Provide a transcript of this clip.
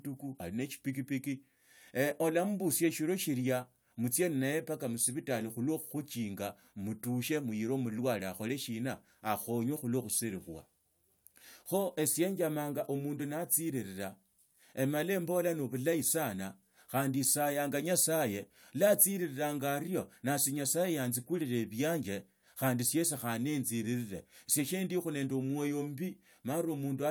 tukutuku ali ne nnaye mbaka musibitalikhulwo khukhuchinga mutushe muile mulwale akhole shina akhonywe khulwo khusilikhe khe esie enjamanya omundu natsirila emala embula na bulahi sana khandi isayanga nyasaye lwa atsiriranga ario nasi nyasaye antsikuriire ebiani khandi siesi khandi nentiriraa. Si sindikhu nendi omwoyo mbi